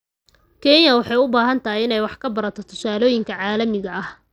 Kenya waxay u baahan tahay inay wax ka barato tusaalooyinka caalamiga ah.